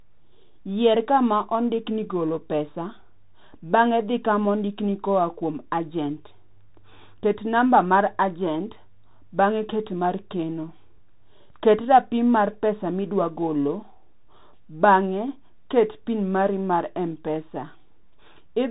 Yier kama ondiki ni golo pesa, bang'e dhi kama ondiki ni kowuok kuom ajent. Ket namba mar ajent, bang'e ket mar keno. Ket rapim mar pesa midwa golo. Bang'e ket pin mari mar m-pesa.